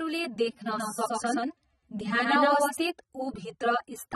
देख्न सक्छन्, ध्यानावस्थित ऊभित्र